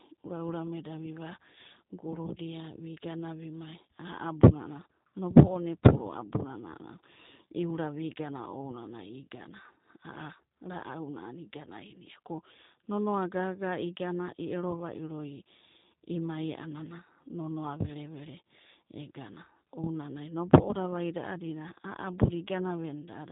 uraurameda viva gunidia, vigana, vimai a'a abuna, nobo'ona epuni abuanana iura vigana ounanai, igana a'a ra'auna a'anana igana ko nonoa'gaga igana iero vairo imai, a'anana nonoa verevera, egana, ounanai nobo'oda vaida a'adina a'a abuda igana venidia